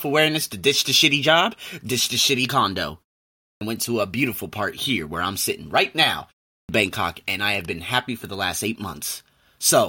awareness to ditch the shitty job, ditch the shitty condo. went to a beautiful part here where I'm sitting right now Bangkok, and I have been happy for the last eight months. So,